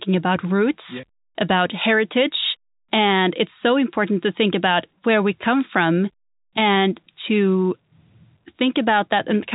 about roots, yeah. about heritage, and it's so important to think about where we come from and to think about that and